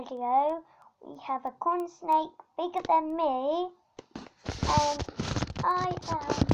video, we have a corn snake bigger than me and um, I am